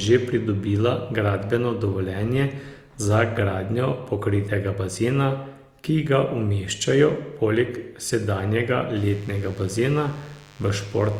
že pridobila gradbeno dovoljenje za gradnjo pokritega bazena, ki ga umeščajo poleg sedanjega letnega bazena v Športnem